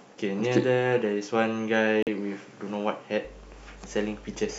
K near there there's one guy with don't know what hat selling peaches